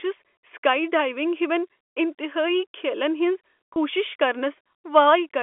چھس skydiving ہوین انتہٲیی کھیلن ہنز كوشِش كرنس وایہ